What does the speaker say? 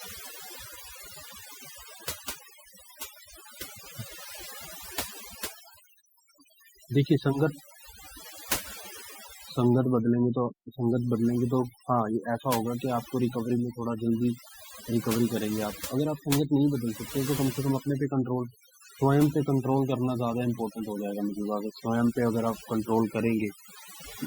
देखिए संगत संगत बदलेंगे तो संगत बदलेंगे तो हाँ ये ऐसा होगा कि आपको रिकवरी में थोड़ा जल्दी रिकवरी करेंगे आप अगर आप संगत नहीं बदल सकते तो कम से कम अपने पे कंट्रोल स्वयं पे कंट्रोल करना ज्यादा इंपॉर्टेंट हो जाएगा मतलब अगर स्वयं पे अगर आप कंट्रोल करेंगे